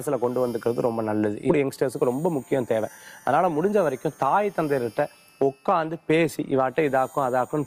மனசில் கொண்டு வந்துக்கிறது ரொம்ப நல்லது இருக்கக்கூடிய யங்ஸ்டர்ஸுக்கு ரொம்ப முக்கியம் தேவை அதனால் முடிஞ்ச வரைக்கும் தாய் தந்தையர்கிட்ட உட்காந்து பேசி இவாட்ட இதாக்கும் அதாக்கும்